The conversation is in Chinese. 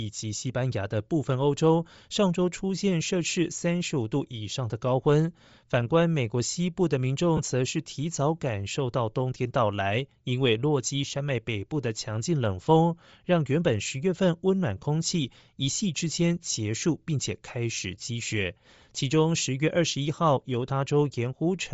及西班牙的部分欧洲上周出现摄氏三十五度以上的高温。反观美国西部的民众，则是提早感受到冬天到来，因为落基山脉北部的强劲冷风，让原本十月份温暖空气一夕之间结束，并且开始积雪。其中，十月二十一号，犹他州盐湖